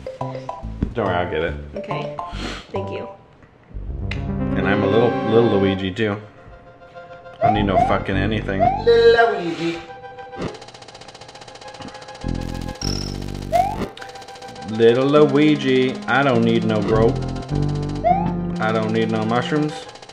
Don't worry, I'll get it. Okay. Thank you. And I'm a little little Luigi too. I don't need no fucking anything. Luigi. Little Luigi, I don't need no rope. I don't need no mushrooms.